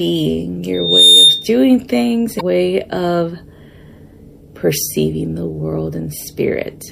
being, your way of doing things, way of perceiving the world and spirit,